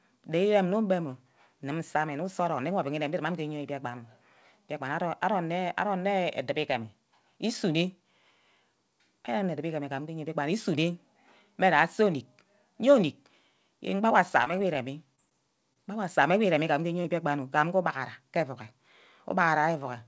ndiye nnu gbema ngim nsameh mme nnu iso-orock ingume iye amin ke biakpan, biakpan arome nne adubo igeme isune, ire edubo igeme ke mbiakpan isume mme ja aso onick, yo ornick, yen gba owa asa, mme we wor awa asa mmi remi ke eyoi biakpan gam ke ubeghara ke avuru, ubaghara ke avuru